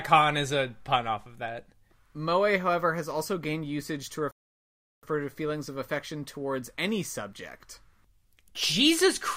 otakon is a pun off of that. Moe, however, has also gained usage to refer to feelings of affection towards any subject. Jesus